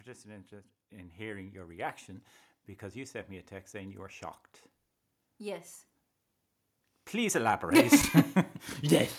particularly interested in hearing your reaction because you sent me a text saying you were shocked. Yes. Please elaborate.